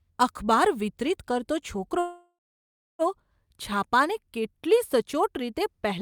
અખબાર વિતરિત કરતો છોકરો છાપાંને કેટલી સચોટ રીતે પહેલા